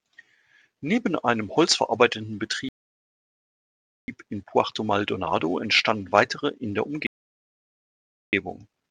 Neben einem holzverarbeitenden Betrieb in Puerto Maldonado entstanden weitere in der Umgebung.